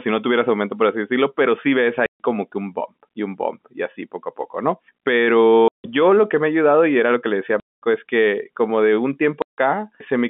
si no tuvieras aumento, por así decirlo, pero sí ves ahí como que un bump y un bomb y así poco a poco, ¿no? Pero yo lo que me ha ayudado y era lo que le decía a Marco es que como de un tiempo acá se me